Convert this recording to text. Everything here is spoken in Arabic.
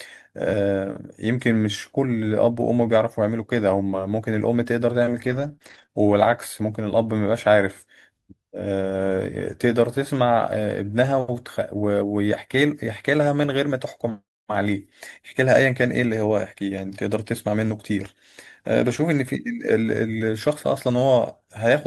آه، يمكن مش كل اب وام بيعرفوا يعملوا كده هم ممكن الام تقدر تعمل كده والعكس ممكن الاب ما يبقاش عارف آه، تقدر تسمع آه، ابنها وتخ... و- ويحكي يحكي لها من غير ما تحكم عليه يحكي لها ايا كان ايه اللي هو يحكيه يعني تقدر تسمع منه كتير آه، بشوف ان في ال- ال- الشخص اصلا هو هياخد